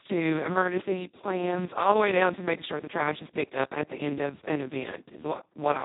to emergency plans all the way down to making sure the trash is picked up at the end of an event is what what i